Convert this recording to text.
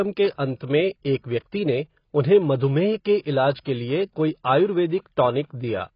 के अंत में एक व्यक्ति ने उन्हें मधुमेह के इलाज के लिए कोई आयुर्वेदिक टॉनिक दिया।